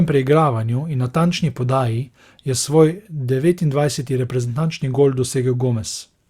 preigravanju in natančni podaji je svoj devetindvajseti reprezentančni gol dosegel Gomez.